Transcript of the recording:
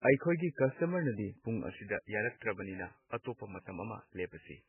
ꯑꯩꯈꯣꯏꯒꯤ ꯀꯁꯇꯃꯔꯅꯗꯤ ꯄꯨꯡ ꯑꯁꯤꯗ ꯌꯥꯔꯛꯇ꯭ꯔꯕꯅꯤꯅ ꯑꯇꯣꯞꯄ ꯃꯇꯝ ꯑꯃ ꯂꯦꯞꯄꯁꯤ꯫